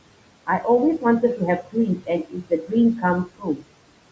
I always wanted to have twins and it's a dream come true